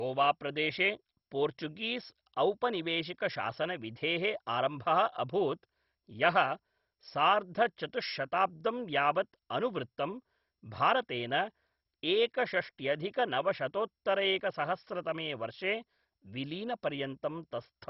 गोवाप्रदेशे पोर्चुगीस्औपनिवेशिकशासनविधेः आरम्भः अभूत् यः सार्धचतुश्शताब्दं यावत् अनुवृत्तं, भारतेन एकषष्ट्यधिकनवशतोत्तरैकसहस्रतमे वर्षे विलीनपर्यन्तं तस्थौ।